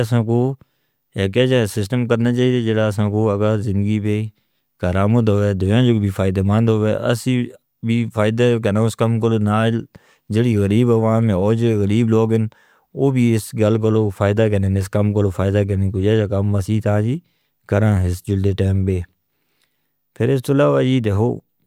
سانکھو، یہ کیجے سسٹم کرنے چاہیے جڑا سانکھو اگر زندگی بھی کراموں دوئے، دویوں جک بھی فائدہ مند ہوئے، اس بھی فائدہ ہو کہ نہ اس کام کول نال جڑی غریب عوام ہیں، اوہ جڑی غریب لوگ ہیں، وہ بھی اس گال کولوں فائدہ گنگے، اس کام کولوں فائدہ گنگے، جیہاں جکام وسیط آجی کرن ہیں اس جڑے ٹیم بھی۔ پھر اس تو علاوہ جی دیکھو،